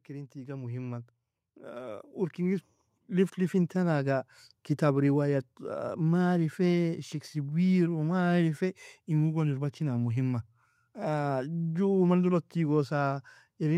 irin tiiga muhimman, urk ingir lif lifin tan aaga kitab riwaya maa arif aee shiksibbir u maa arif aee ingu guan irbachinan muhimma, Ju mando log tigosaa,